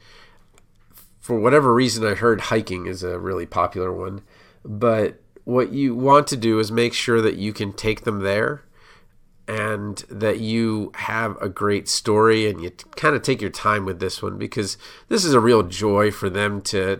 for whatever reason, I heard hiking is a really popular one. But what you want to do is make sure that you can take them there and that you have a great story and you kind of take your time with this one because this is a real joy for them to